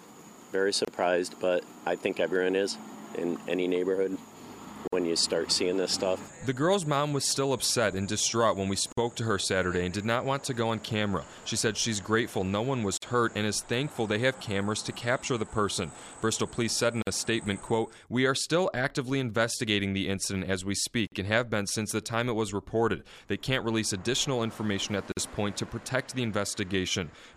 very surprised, but I think everyone is in any neighborhood when you start seeing this stuff. The girl's mom was still upset and distraught when we spoke to her Saturday and did not want to go on camera. She said she's grateful no one was hurt and is thankful they have cameras to capture the person. Bristol police said in a statement, quote, "We are still actively investigating the incident as we speak and have been since the time it was reported. They can't release additional information at this point to protect the investigation."